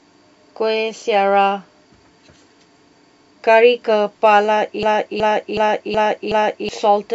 Kueh Syara Kari Kepala Salted